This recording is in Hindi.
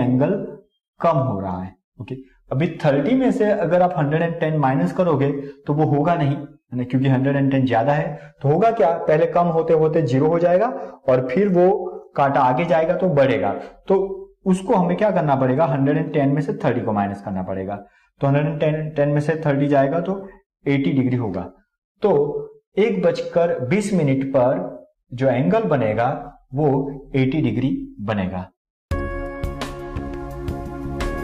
एंगल कम हो रहा है ओके अभी 30 में से अगर आप 110 माइनस करोगे तो वो होगा नहीं यानी क्योंकि 110 ज्यादा है तो होगा क्या पहले कम होते होते जीरो हो जाएगा और फिर वो कांटा आगे जाएगा तो बढ़ेगा तो उसको हमें क्या करना पड़ेगा 110 में से 30 को माइनस करना पड़ेगा तो 110 10 में से 30 जाएगा तो 80 डिग्री होगा तो एक बजकर बीस मिनट पर जो एंगल बनेगा वो 80 डिग्री बनेगा